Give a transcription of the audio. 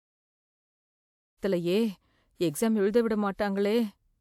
ஸ்கூல்ல கட்டணம் செலுத்தலயே எக்ஸாம் எழுத விட மாட்டாங்களே.